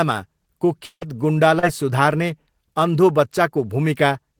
कुख्यात गुन्डालाई सुधार्ने अन्धो बच्चाको भूमिका